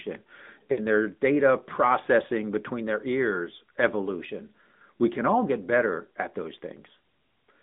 and their data processing between their ears evolution. We can all get better at those things.